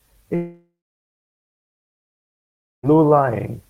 low-lying